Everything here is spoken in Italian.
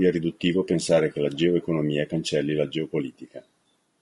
riduttivo pensare che la geo-economia cancelli la geopolitica.